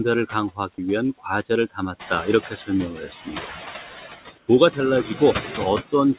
연대를 강화하기 위한 과제를 담았다 이렇게 설명을 했습니다. 뭐가 달라지고 또 어떤